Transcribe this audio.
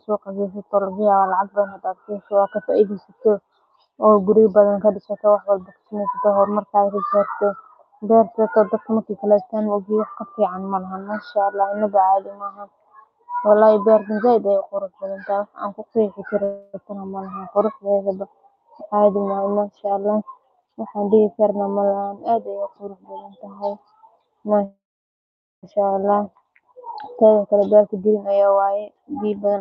ayey